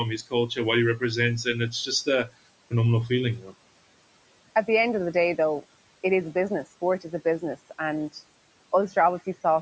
his culture, what he represents, and it's just a phenomenal feeling. Yeah. At the end of the day, though, it is a business. Sport is a business, and Ulster obviously saw